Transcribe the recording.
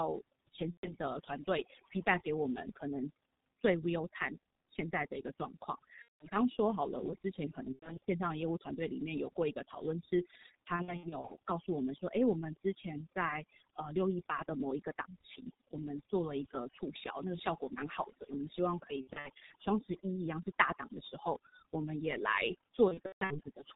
要前的团队 feedback 给我们，可能最 real time。现在的一个状况，方说好了，我之前可能电商业务团队里面有过一个讨论，是他们有告诉我们说，哎，我们之前在呃六一八的某一个档期，我们做了一个促销，那个效果蛮好的，我们希望可以在双十一一样是大档的时候，我们也来做一个这样子的促